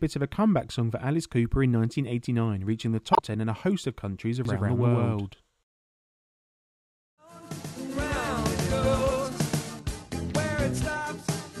bit of a comeback song for Alice Cooper in 1989, reaching the top 10 in a host of countries around the world.